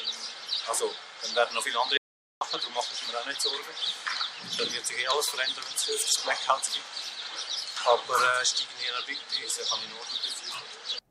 also, dann werden noch viele andere Darum mache ich mir auch nicht Sorgen. Dann wird sich eh alles verändern, wenn es öfters Blackouts gibt. Aber äh, steigen hier ein Preise kann ich nur befürchten.